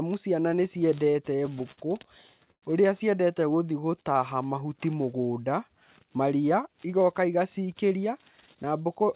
amu ciana nĩ ciendete mbũkũ, ũrĩa ciendete gũthiĩ gũtaaha mahuti mũgũnda, maria, ĩgoka igacikĩria na mbũkũ,